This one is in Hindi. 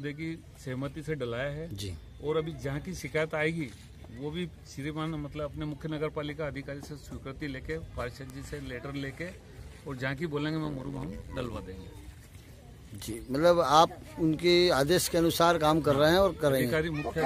महोदय की सहमति से डलाया है जी और अभी जहाँ की शिकायत आएगी वो भी श्रीमान मतलब अपने मुख्य नगर पालिका अधिकारी से स्वीकृति लेके पार्षद जी से लेटर लेके और जहाँ की बोलेंगे मैं मुरू हम डलवा देंगे जी मतलब आप उनके आदेश के अनुसार काम कर रहे हैं और कर रहे हैं